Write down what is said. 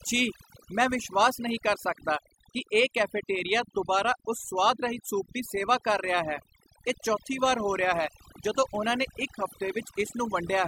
ਛੀ , ਮੈਂ ਵਿਸ਼ਵਾਸ ਨਹੀਂ ਕਰ ਸਕਦਾ ਕਿ ਇਹ ਕੈਫੇਟੇਰੀਆ ਦੁਬਾਰਾ ਉਸ ਸੁਆਦ ਰਹਿਤ ਸੂਪ ਦੀ ਸੇਵਾ ਕਰ ਰਿਹਾ ਹੈ। ਇਹ ਚੌਥੀ ਵਾਰ ਹੋ ਰਿਹਾ ਹੈ ਜਦੋਂ ਉਨ੍ਹਾਂ ਨੇ ਇੱਕ ਹਫ਼ਤੇ ਵਿੱਚ ਇਸ ਨੂੰ ਵੰਡਿਆ